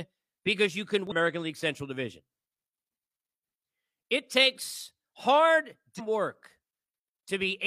because you can American League Central Division. It takes hard work to be